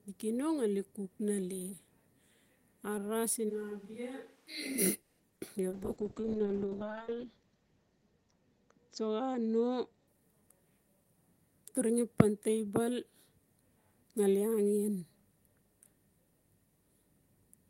atitiki no ngali kuk nale ara siin abia ge baa kukim no luxal tsoxa na turungi pan table ngali angen.